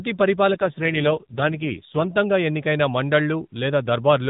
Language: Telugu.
ప్రతి పరిపాలక శ్రేణిలో దానికి స్వంతంగా ఎన్నికైన మండళ్లు లేదా దర్బార్లు